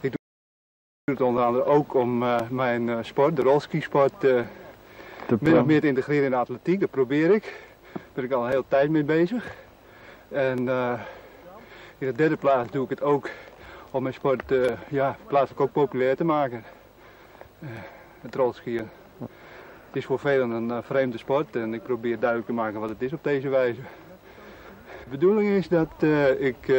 ik doe het onder andere ook om mijn sport, de rolskiesport, min of meer te integreren in de atletiek. Dat probeer ik. Daar ben ik al een hele tijd mee bezig. En in de derde plaats doe ik het ook om mijn sport eh, ja, plaatselijk ook populair te maken. Uh, het rolskiën. Het is voor velen een eh, vreemde sport en ik probeer duidelijk te maken wat het is op deze wijze. De bedoeling is dat ik,